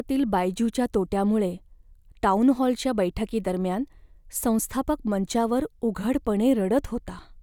बायजूच्या तोट्यामुळे टाऊनहॉलच्या बैठकीदरम्यान संस्थापक मंचावर उघडपणे रडत होता.